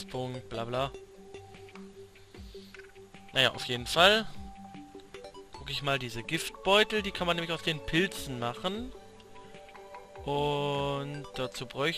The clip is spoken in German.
Punkt, bla bla. Naja, auf jeden Fall ich mal diese Giftbeutel. Die kann man nämlich aus den Pilzen machen. Und dazu bräuchte